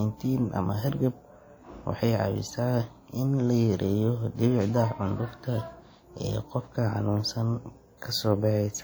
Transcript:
19 ama hergeb, waxay cawisa in layareyo ee gofka hanunsan